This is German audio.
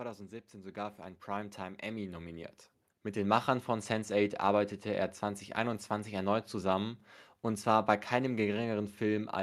2017 sogar für einen Primetime Emmy nominiert. Mit den Machern von Sense8 arbeitete er 2021 erneut zusammen, und zwar bei keinem geringeren Film